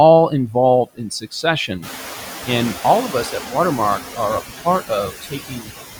all involved in succession. And all of us at Watermark are a part of taking